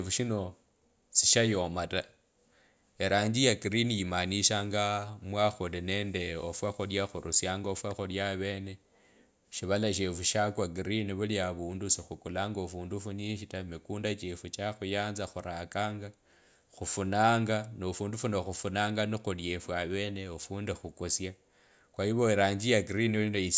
shino sishayomo eranji ya kirini imaanishanga mwa khuli nende ofwakhulia khurusianga ofwakhulya avene shivala shefu shakwa kirini vuli avundu. Sikhukulanga ofundu funyishi tawe emukunda chefu cha khuyanza khurakanga khufunanga no fundu funo khufunanga ne nukhulia efwe avene ofundi khukusya kwa hivyo eranji ya kirini yino